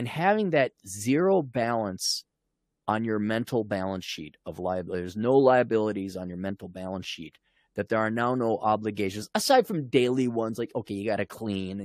having that zero balance on your mental balance sheet of liability, there's no liabilities on your mental balance sheet that there are now no obligations aside from daily ones like, okay, you got to clean